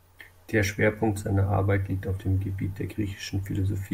Der Schwerpunkt seiner Arbeit liegt auf dem Gebiet der griechischen Philosophie,